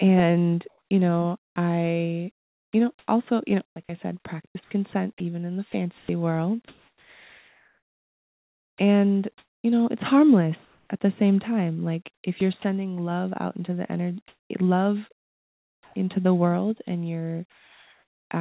and, you know, I, you know, also, you know, like I said, practice consent even in the fantasy world. And, you know, it's harmless at the same time. Like if you're sending love out into the energy, love into the world and you're